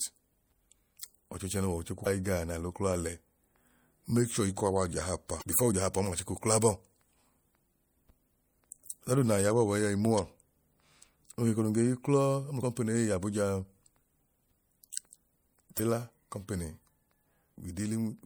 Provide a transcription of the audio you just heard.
Ocho chẹ n'ọwọicho k'uklọa gaa naa l'uklọ a le make sure iko awaa ojahaapa, before ojahaapa ọmaa achiko kla bọọ ọdadoodu na ya bọọ eyọi mu wọ. Ohi iko nun ge y'uklọ mẹmlu company ei abuja tarila company